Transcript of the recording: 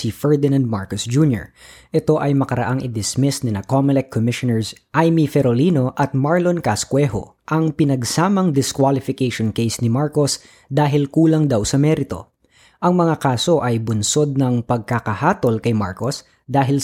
Ferdinand Marcos Jr. Ito ay makaraang i-dismiss ni na COMELEC Commissioners Aimee Ferolino at Marlon Casquejo ang pinagsamang disqualification case ni Marcos dahil kulang daw sa merito. Ang mga kaso ay bunsod ng pagkakahatol kay Marcos dahil